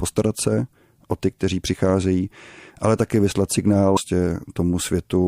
postarat se o ty, kteří přicházejí, ale taky vyslat signál prostě tomu světu,